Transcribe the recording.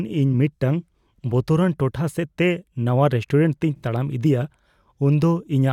ᱤᱧ ᱢᱤᱫᱴᱟᱝ ᱵᱚᱛᱚᱨᱟᱱ ᱴᱚᱴᱷᱟ ᱥᱮᱫᱛᱮ ᱱᱟᱣᱟ ᱨᱮᱥᱴᱩᱨᱮᱱᱴᱛᱮᱧ ᱛᱟᱲᱟᱢ ᱤᱫᱤᱭᱟ ᱩᱱᱫᱚ ᱤᱧᱟᱹᱜ